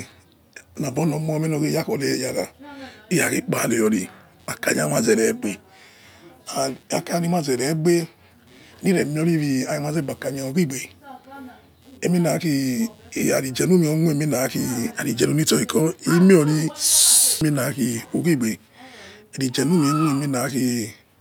labo om amen no yakhora eyara iyaghe kpa rori akakha maza regbe. And akakha lima gare egbe lire mio ri akakha ughi igbe emina khi airi sori okhue arighehi me mie khi ughi igbe air ighelu orhi ghumi na khi